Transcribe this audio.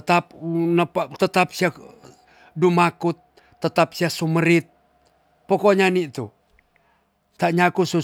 tetap u napa tetap sek dumako tetap sia sumerit pokoknya ni tu tanyaku